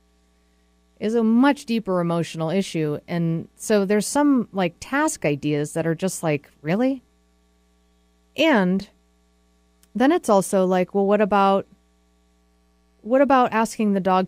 Is a much deeper emotional issue. And so there's some like task ideas that are just like, really? And then it's also like, well, what about what about asking the dog